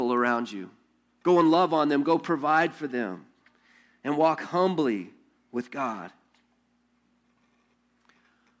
around you. Go and love on them, go provide for them, and walk humbly with God.